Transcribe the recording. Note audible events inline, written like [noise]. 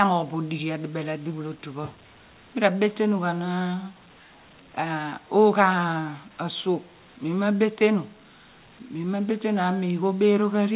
amogh pho odighi adibel a dughul otu pho mi ra betl nu ghan [hesitation] oogh asuogh mi ma betenu [hesitation] mi ma betenu amigh obeerogh